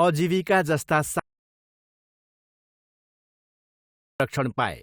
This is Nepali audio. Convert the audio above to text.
अजीविका जस्ता साना संरक्षण पाए।